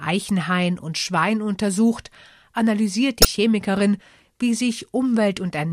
Eichenhain und Schwein untersucht, analysiert die Chemikerin wie sich Umwelt und